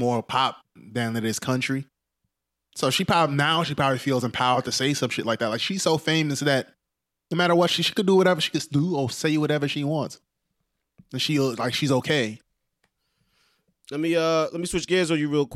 more pop than it is country. So she probably now she probably feels empowered to say some shit like that. Like she's so famous that no matter what she, she could do whatever she could do or say whatever she wants, and she like she's okay. Let me uh let me switch gears on you real